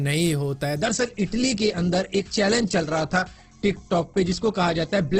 नहीं होता है दरअसल इटली के अंदर एक चैलेंज चल रहा था टिकटॉक पे जिसको कहा जाता है